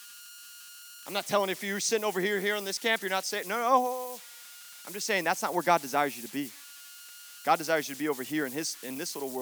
I'm not telling if you're sitting over here, here in this camp, you're not saying, no, no. I'm just saying that's not where God desires you to be. God desires you to be over here in his in this little world